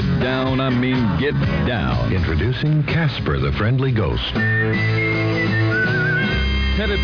Down, I mean Get Down. Introducing Casper the Friendly Ghost. Teddy